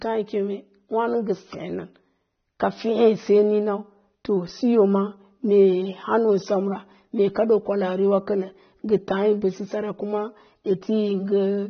kaa yi keme wáno ngə séé nən ka féé sai niinau, to siyo ma mee hánóó semra, meh kaɗo kwalaariwa kəna ngə tááyi mbəsəsəra ete yi ngə